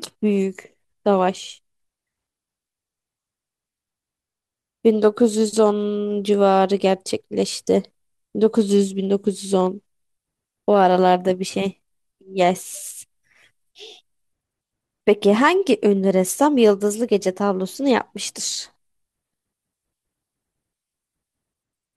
ilk büyük savaş. 1910 civarı gerçekleşti. 1900-1910 o aralarda bir şey. Yes. Peki hangi ünlü ressam Yıldızlı Gece tablosunu yapmıştır?